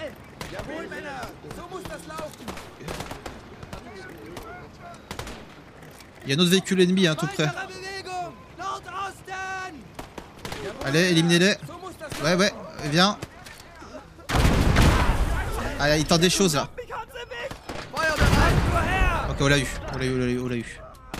y a un autre véhicule ennemi, hein, tout près. Allez, éliminez-les. Ouais, ouais, viens. Allez, ah, il tente des choses là on l'a eu. On l'a eu, on l'a eu, on l'a eu.